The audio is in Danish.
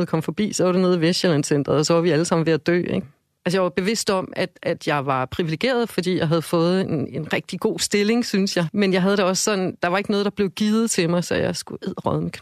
kom forbi, så var det nede i Vestjyllandscenteret, og så var vi alle sammen ved at dø, ikke? Altså, jeg var bevidst om, at, at jeg var privilegeret, fordi jeg havde fået en, en rigtig god stilling, synes jeg. Men jeg havde det også sådan, der var ikke noget, der blev givet til mig, så jeg skulle ud med